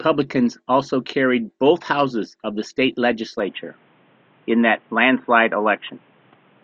Republicans also carried both houses of the state legislature in that landslide election.